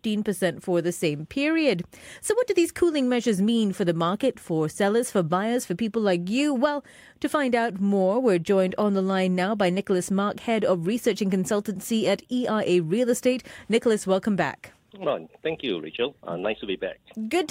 15% for the same period. So, what do these cooling measures mean for the market, for sellers, for Buyers for people like you? Well, to find out more, we're joined on the line now by Nicholas Mak, Head of Research and Consultancy at ERA Real Estate. Nicholas, welcome back. Well, thank you, Rachel. Uh, nice to be back. Good